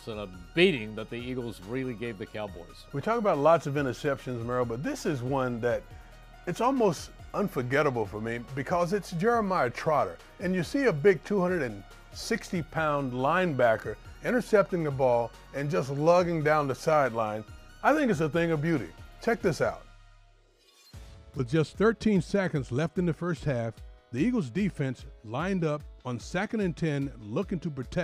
and a beating that the Eagles really gave the Cowboys. We talk about lots of interceptions, Merrill, but this is one that it's almost unforgettable for me because it's Jeremiah Trotter, and you see a big 200 and 60 pound linebacker intercepting the ball and just lugging down the sideline, I think it's a thing of beauty. Check this out. With just 13 seconds left in the first half, the Eagles defense lined up on second and 10, looking to protect